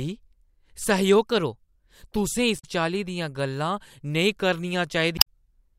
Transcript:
सैह्‌योग करो। तुसें इस चाल्ली दियां गल्लां नेईं करनियां चाहिदियां।